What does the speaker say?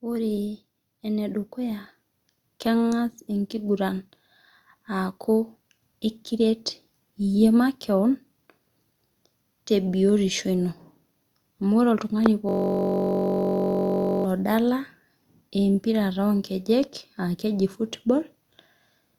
ore enedukuya kengas enkiguranaaki ekiret iyie makeon tebiotisho ino amu ore oltungani odala empira onkej